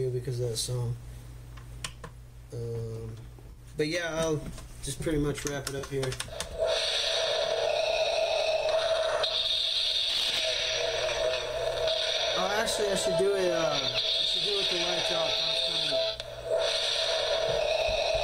because of that song. Um, but yeah, I'll just pretty much wrap it up here. No, actually, I should do it. Uh, I should do it the lights off.